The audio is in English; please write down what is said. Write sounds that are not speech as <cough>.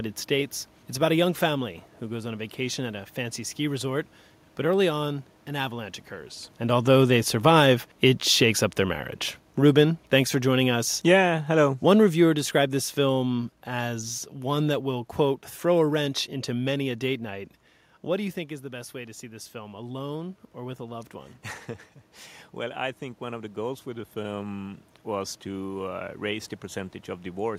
States. It's about a young family who goes on a vacation at a fancy ski resort, but early on, an avalanche occurs, and although they survive, it shakes up their marriage. Ruben, thanks for joining us. Yeah, hello. One reviewer described this film as one that will, quote, throw a wrench into many a date night. What do you think is the best way to see this film, alone or with a loved one? <laughs> well, I think one of the goals with the film was to uh, raise the percentage of divorce